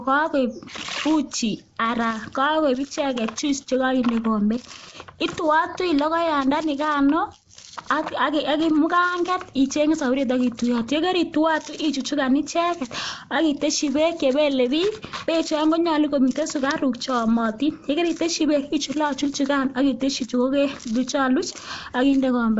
kokoib uchi ara kakoib ichek juice chekokinde kikombet, ituotui lokoyandanikano ak mukanget icheng'e soburiet ak ituatui, yekeritui ichukchukan ichek ak itesyi beek chebelebik, beechon konyolu komiten sukaruk cheyomotin, yekeriteshi beek ichulochul chukan ak iteshi chuu kokeucholuch ak inde ikombet.